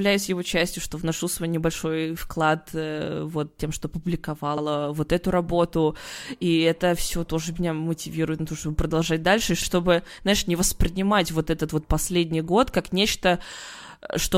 являюсь его частью, что вношу свой небольшой вклад э, вот тем, что публиковала вот эту работу. И это все тоже меня мотивирует на то, чтобы продолжать дальше, и чтобы, знаешь, не воспринимать вот этот вот последний год как нечто что